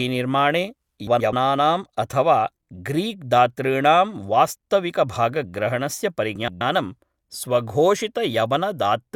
सञ्चीनिर्माणे यवनानाम् अथवा ग्रीक् दातॄणां वास्तविकभागग्रहणस्य परिज्ञानं स्वघोषितयवनदातृभिः